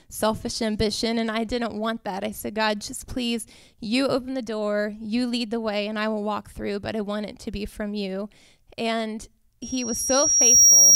selfish ambition and I didn't want that. I said, God, just please, you open the door, you lead the way and I will walk through, but I want it to be from you. And he was so faithful